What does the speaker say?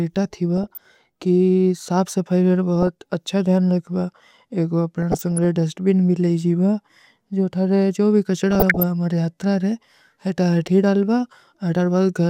ଇତା ଥୀ ବାର। କି ସାପ ସପାଈଵର ବହୁତ ଅଚ୍ଛା ଧ୍ଯାନ ଲଗବା, ଏଗୋ ପ୍ରଣ ସଂଗଲେ ଡେସ୍ଟ ବିନ ଭୀ ଲେଜୀବା, ସବସେ ପହଲା କାମ ହମରେ